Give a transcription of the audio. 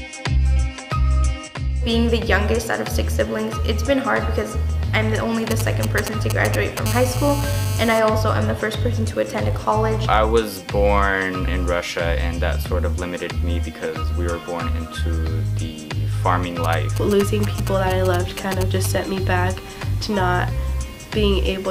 Being the youngest out of six siblings, it's been hard because I'm the only the second person to graduate from high school, and I also am the first person to attend a college. I was born in Russia, and that sort of limited me because we were born into the farming life. Losing people that I loved kind of just set me back to not being able